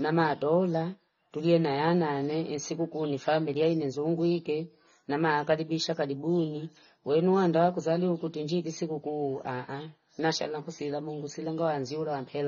namatoola tulie naanani iinsikukuu ni familia inzunguike namaa karibisha karibuni wenu wanda ukuzaliwe kutejini sikukuu nasha nakusila Mugu silo wanhela